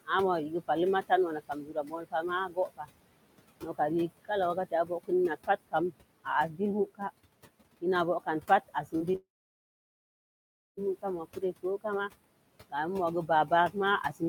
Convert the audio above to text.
Ama mai rə kə farlinma talin mu kanz zu'ur a mu'ur pa ma'a go̱o̱pa noka rə kəla wakətə ya'a kam zu'ur mo̱o̱ pa ma go̱o̱ pa noka rə kəla wakətə ya'a bowu kun inna zir pa kam a'a asu'u bill muka. Inna bogankan patə asun billək billək muka mo̱o̱ pu rekə muka ma'a kamin bo̱o̱ ba'a bakə ma, a'sin